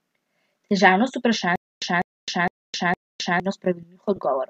Težavnost vprašanj vrednost pravilnih odgovorov.